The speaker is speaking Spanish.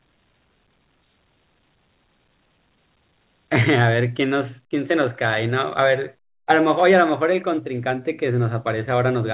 A ver quién nos, quién se nos cae, ¿no? A ver, a lo mejor, oye, a lo mejor el contrincante que se nos aparece ahora nos